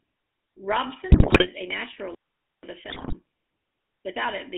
Robson wanted a natural the film, without it